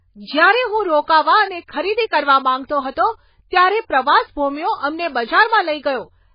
જ્યારે હું રોકાવા અને ખરીદી કરવા માંગતો હતો, ત્યારે પ્રવાસ ભોમિયો અમને બજારમાં લઈ ગયો